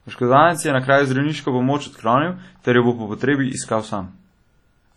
Oškodovanec je na kraju zdravniško pomoč odklonil ter jo bo po potrebi iskal sam.